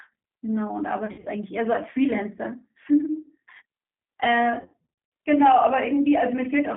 Genau, und arbeite jetzt eigentlich eher so als Freelancer. Äh, genau, aber irgendwie, also mir fehlt auf